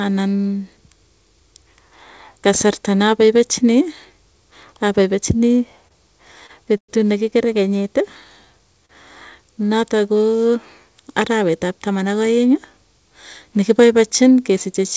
anan kasarta napaipachinii petut nekikere kenyiti, natok koo arawet ap taman ak aeng'i, nekipaipachin kesiche